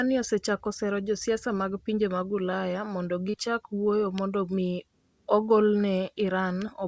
osechako sero josiasa mag pinje mag Ulaya mondo gi chak wuoyo mondo mi ogolne Iran